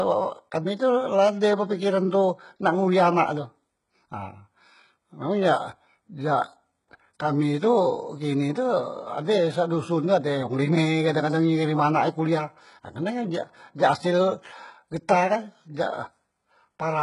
kami tu la ade be pekeran tu, nak nguliah anak tu. nah memang jak jak kami tu kini tu ade sak doson tu ade wong lime kadang- kadang ngerem anak e kuliah, karne jak jak hasel getah kak jak para